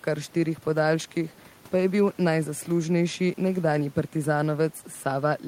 kar štirih podaljških pa je bil najzaslužnejši nekdanji partizanovec Sava